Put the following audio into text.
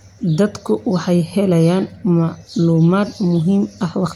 Dadku waxay helayaan macluumaad muhiim ah